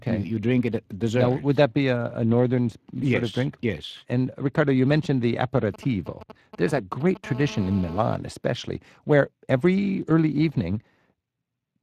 Okay. You, you drink it at dessert. Now, would that be a, a northern sort yes, of drink? Yes. And Riccardo, you mentioned the aperitivo. There's a great tradition in Milan, especially, where every early evening,